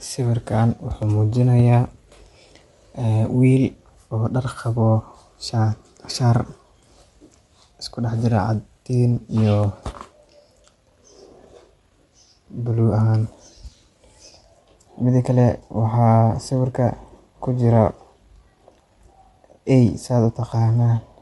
Sawirkaan wuxuu mujinayaa wiil oo daar qaba, shaati isku dhag ah oo caddaan iyo buluug ah. Sidoo kale sawirka waxaa ku jira eey